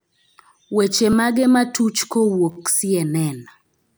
Weche mage matuch kowuok C.N.N